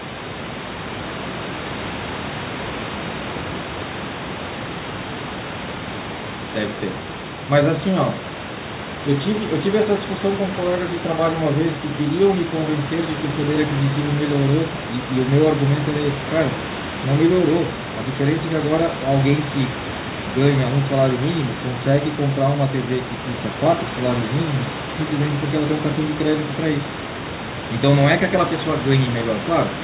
deve ter. Mas assim, ó, Eu tive, eu tive essa discussão com colegas de trabalho uma vez que queriam me convencer de que o poder aquisitivo melhorou, e, e o meu argumento era esse, cara, não melhorou. A diferença é que agora alguém que ganha um salário mínimo consegue comprar uma TV que custa quatro salários mínimos simplesmente porque ela tem um cartão de crédito para isso. Então não é que aquela pessoa ganhe melhor, claro.